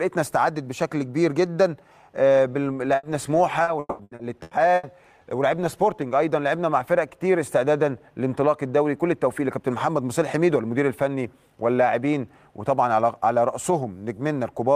استعدت بشكل كبير جدا آه، لعبنا سموحه ولعبنا الاتحاد ولعبنا سبورتنج ايضا لعبنا مع فرق كتير استعدادا لانطلاق الدوري كل التوفيق لكابتن محمد مصالح حميد المدير الفني واللاعبين وطبعا على على راسهم نجمنا الكبار